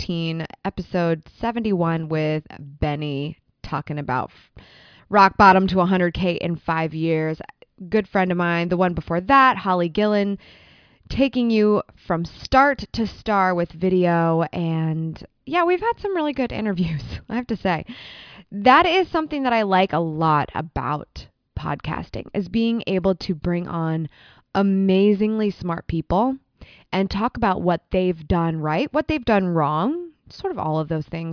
episode 71 with Benny talking about rock bottom to 100K in five years. Good friend of mine. The one before that, Holly Gillen taking you from start to star with video. And yeah, we've had some really good interviews, I have to say. That is something that I like a lot about podcasting is being able to bring on amazingly smart people and talk about what they've done right, what they've done wrong, sort of all of those things